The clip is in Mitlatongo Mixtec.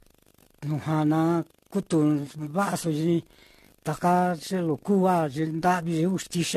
lujua na kutuva'aso xi taka ye lo kuu á ye nda'vi ye juxtixa